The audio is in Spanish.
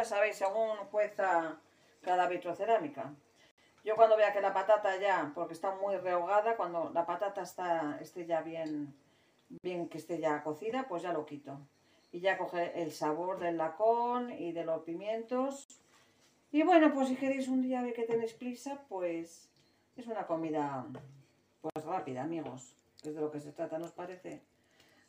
sabéis, según jueza cada vitrocerámica. Yo cuando vea que la patata ya, porque está muy rehogada, cuando la patata está, esté ya bien, bien que esté ya cocida, pues ya lo quito. Y ya coge el sabor del lacón y de los pimientos. Y bueno, pues si queréis un día ver que tenéis prisa, pues es una comida pues rápida, amigos. Es de lo que se trata, ¿nos parece?